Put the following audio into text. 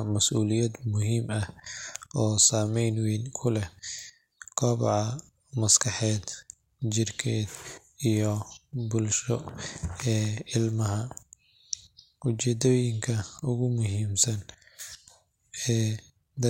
mas’uuliyad muhiim ah oo saameyn weyn ku leh kobaca maskaxeed, jidheed iyo bulsho ee ilmaha. Ujeeddooyinka ugu muhiimsan ee